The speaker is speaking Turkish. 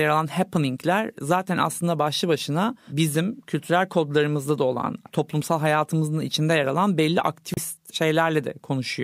yer alan happeningler zaten aslında başlı başına bizim kültürel kodlarımızda da olan toplumsal hayatımızın içinde yer alan belli aktivist şeylerle de konuşuyor.